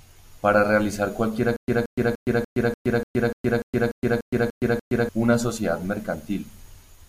Para realizar cualquier una sociedad mercantil.